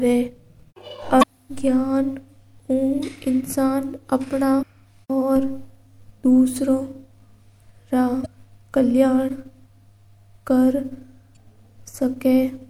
आया करा। गयान उ मनक आप रा और दूसरा रा कल्याण कर सका